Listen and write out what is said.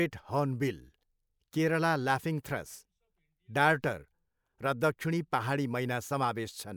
Great hornbill, Kerala laughingthrush, darter र दक्षिणी पाहाडी मैना समावेश छन्।